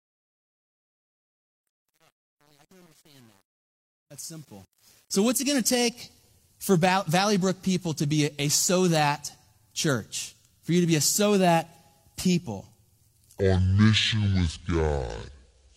Galatians 5. That's, that sums it up for me. I can understand that. That's simple. So, what's it going to take for Valley Brook people to be a, a so that church, for you to be a so that people on mission with God.